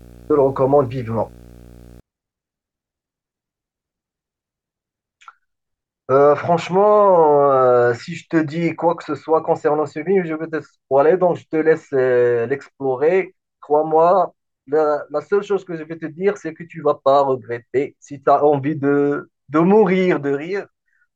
te le recommande vivement. Euh, franchement, euh, si je te dis quoi que ce soit concernant ce film, je vais te spoiler, donc je te laisse euh, l'explorer. Crois-moi, la, la seule chose que je vais te dire, c'est que tu vas pas regretter. Si tu as envie de, de mourir de rire,